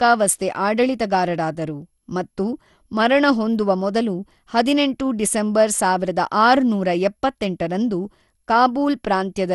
ನಾಮಕಾವಸ್ತೆ ಆಡಳಿತಗಾರರಾದರು ಮತ್ತು ಮರಣ ಹೊಂದುವ ಮೊದಲು ಹದಿನೆಂಟು ಡಿಸೆಂಬರ್‌ ಸಾವಿರದ ಆರುನೂರ ಎಪ್ಪತ್ತೆಂಟರಂದು ಕಾಬೂಲ್ ಪ್ರಾಂತ್ಯದ